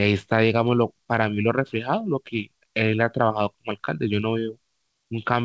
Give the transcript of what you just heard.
ahí está, digámoslo, para mí lo reflejado, lo que él ha trabajado como alcalde. Yo no veo un cambio,